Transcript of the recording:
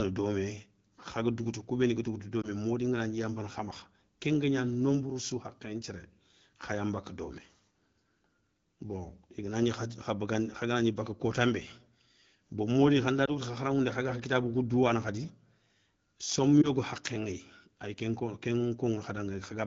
domé, khaga dougouta, kou béni ga dougouta mody nganagni yanpana kha makha kéngagna nombara sou hakhé nthiéré khaya nbaka domé. Bon i ganagni kha bagandini, kha ganagni bakka kotanbé, bon modi khanda dougouta kha kharaŋoundé khaga kha kitabou kou douwana khadi, somme yogo hakhé ŋéyi, ayi kén kono kha daŋéyi khaga